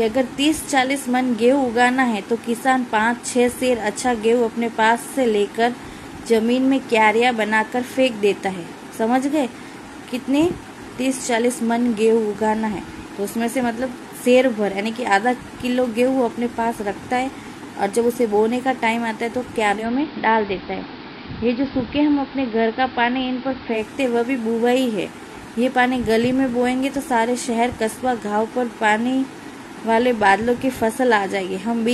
अगर तीस चालीस मन गेहूँ उगाना है तो किसान पाँच छः शेर अच्छा गेहूँ अपने पास से लेकर जमीन में क्यारियाँ बनाकर फेंक देता है समझ गए कितने तीस चालीस मन गेहूँ उगाना है तो उसमें से मतलब शेर भर यानी कि आधा किलो गेहूँ अपने पास रखता है और जब उसे बोने का टाइम आता है तो क्यारियों में डाल देता है ये जो सूखे हम अपने घर का पानी इन पर फेंकते वह भी बुआ ही है ये पानी गली में बोएंगे तो सारे शहर कस्बा घाव पर पानी वाले बादलों की फसल आ जाएगी हम